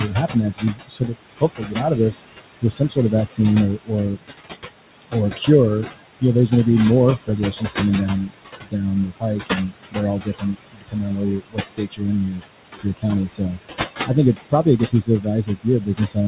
that are happen as we sort of hopefully get out of this with some sort of vaccine or or or cure you know there's going to be more regulations coming down down the pike and they're all different depending on where you're what state you're in and your your county so i think it, probably a good piece of advice if you're a business owner or